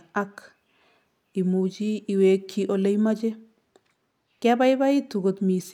ak imuchi iwekyi oleimoche kyabaibaitu missing